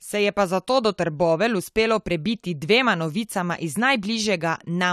Se je pa zato do Trbovelj uspelo prebiti dvema novicama iz najbližjega